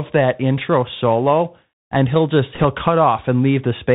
that intro solo and he'll just he'll cut off and leave the space